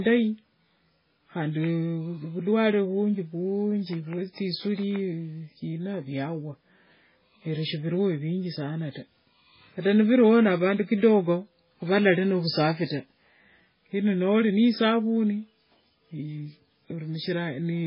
indai handi vulwale vunji vunji vwethisuli vwashina vwawa. Rero shivirio vinji sana ta. Kata nivirio n avandu kidogo khuvalari khuvusafi ta. Lakini nolina isabuni, orumishira